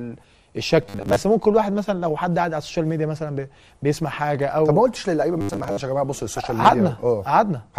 الشك ده بس ممكن الواحد مثلا لو حد قاعد على السوشيال ميديا مثلا بيسمع حاجه او طب ما قلتش للعيبه مثلا ما حدش يا جماعه بص للسوشيال ميديا قعدنا آه. قعدنا ما